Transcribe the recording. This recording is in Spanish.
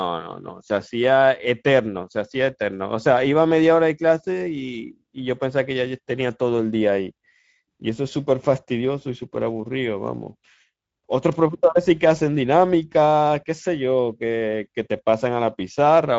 no, no, no, se hacía eterno, se hacía eterno. O sea, iba media hora de clase y, y yo pensaba que ya tenía todo el día ahí. Y eso es súper fastidioso y súper aburrido, vamos. Otros profesores sí que hacen dinámica, qué sé yo, que, que te pasan a la pizarra